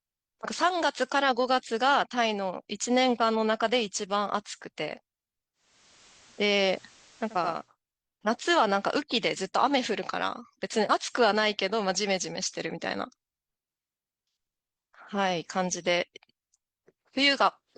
なんか3月から5月がタイの1年間の中で一番暑くて。で、なんか夏はなんか雨季でずっと雨降るから、別に暑くはないけど、まあジメジメしてるみたいな、はい、感じで。冬が